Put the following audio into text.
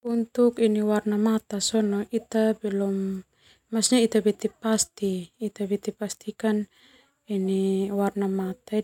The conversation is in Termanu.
Warna mata Ita beti pastikan warna mata ia